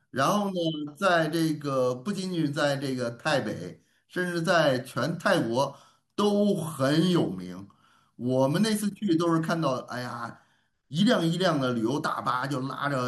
然后呢，在这个不仅仅在这个泰北，甚至在全泰国都很有名。我们那次去都是看到，哎呀，一辆一辆的旅游大巴就拉着